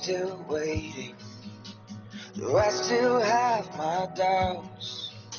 still waiting. Though I still have my doubts.